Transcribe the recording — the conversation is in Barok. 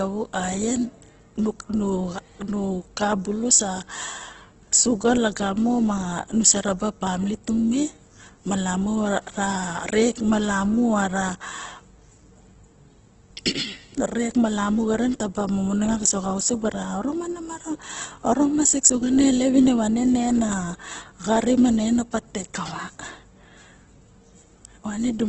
vuvu ma axien nu ka bulus a suga lagamo ma nu sa raba family tung me malamu xa ra rek malamu xaren nu sa van so xausit bara orong ma na maro bara sik suga na ilep ine wane na en a xary ma na en a patete kava wane di